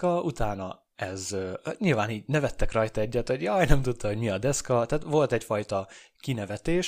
utána ez nyilván így nevettek rajta egyet, hogy jaj, nem tudta, hogy mi a deszka, tehát volt egyfajta kinevetés,